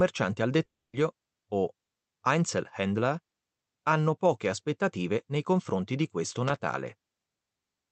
commercianti al dettaglio, o Einzelhändler, hanno poche aspettative nei confronti di questo Natale.